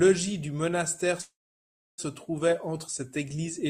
logis du monastère se trouvait entre cette église et